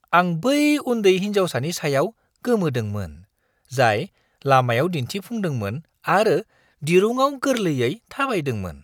आं बै उन्दै हिन्जावसानि सायाव गोमोदोंमोन, जाय लामायाव दिन्थिफुंदोंमोन आरो दिरुङाव गोरलैयै थाबायदोंमोन!